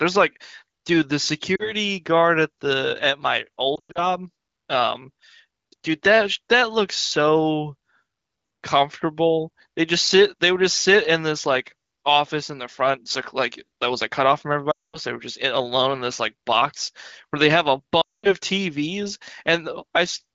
There's like, dude, the security guard at the at my old job. Um, dude, that that looks so comfortable. They just sit, they would just sit in this like office in the front, so like that was like cut off from everybody They were just in, alone in this like box where they have a bunch of TVs. And I, s-